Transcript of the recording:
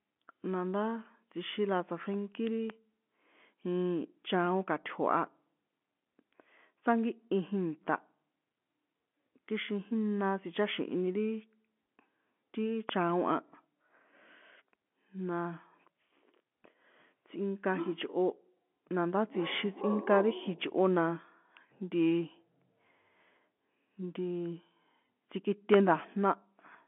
na ndá tsixin la tsꞌaxrjenkí ri iii chaon ka̱tjo̱ a, tsánkíhi jínṭa̱, kixin jína tsicháxi̱hini ri ti chaon a, na- a, tsꞌinka ichꞌo, na ndá tsjixin tsꞌinka ri jichꞌo na, nti- i, nti- i, tsikite nda̱jna.